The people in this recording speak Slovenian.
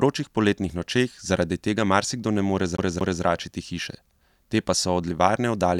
vročih poletnih nočeh zaradi tega marsikdo ne more zračiti hiše, te pa so od livarne